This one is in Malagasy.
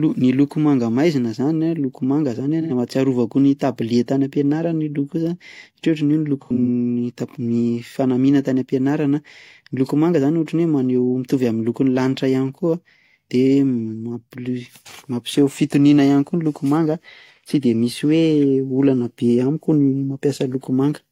lo- ny loko manga maizina zany a loko manga zany a no ahatsiarovako ny tablier tany am-pianarana io loko io zany satria ohatran'io ny lokon'ny tab- ny fanamiana tany am-pianarana. Ny loko manga zany ohatra ny hoe maneho mitovy am'lokon'ny lanitra ihany koa de mampli- mampiseho fitoniana ihany koa ny loko manga, tsy de misy hoe olana be amiko ny mampiasa loko manga.